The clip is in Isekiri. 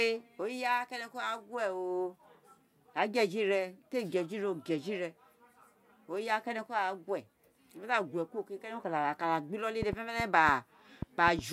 kenekuma gue o, ré gba gue̱ e̱ji re, gue ji ro, gue ji re̱ kenekun ra gue, wo ma da gue kuro wo ka da gba noli dede̱ fenefene, gba